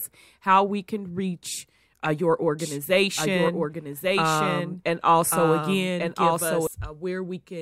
how we can reach uh, your organization um, and also again give us uh, where we can